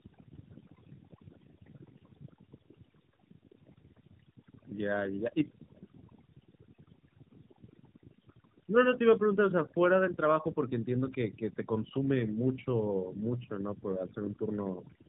Ya, ya, ya. Y no, no te iba a preguntar, o sea, fuera del trabajo, porque entiendo que, que te consume mucho, mucho, ¿no? Por al ser un turno.